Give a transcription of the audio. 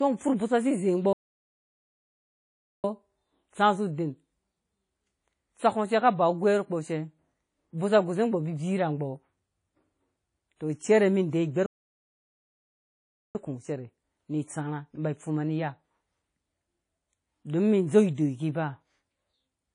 seingɔ furh bosa si zeigbɔ tsã zu dentsak ngɔ cɛ ka ba ugwɛ nu kpɔ cɛ bosa gusenbɔ bibirhawɔ tɔ cɛrɛ mɛm dɛɛ gbɛrkũ cɛrɛ ni tsãrhã ba fuma ni iya don